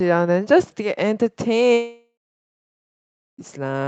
sit down and just to get entertained fights